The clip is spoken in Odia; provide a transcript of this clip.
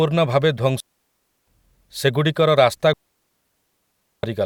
ଭାବେ ଧ୍ୱଂସ ସେଗୁଡ଼ିକର ରାସ୍ତାଗୁଡ଼ିକ ଭରିଗଲା